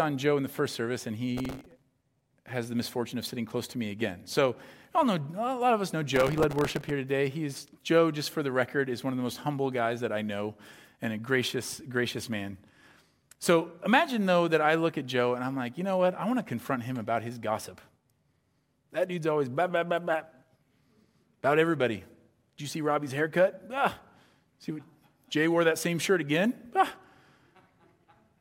on Joe in the first service, and he has the misfortune of sitting close to me again. So all know a lot of us know Joe. He led worship here today. He is Joe, just for the record, is one of the most humble guys that I know, and a gracious, gracious man. So imagine though that I look at Joe and I'm like, you know what? I want to confront him about his gossip. That dude's always bap bap bap bap about everybody. Did you see Robbie's haircut? Ah. See what Jay wore that same shirt again? Ah.